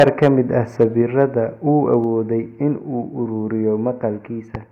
ka mid ah sawirada uu awooday in uu ururiyo maqaalkiisa.